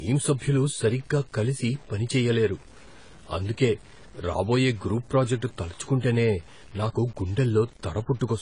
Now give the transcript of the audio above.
Team సభ్యులు సరిగ్గా కలిసి పని చెయ్యలేరు, అందుకే రాబోయే గ్రూప్ ప్రాజెక్ట్ తలుచుకుంటేనే నాకు గుండెల్లో దడ పుట్టుకొస్తుంది.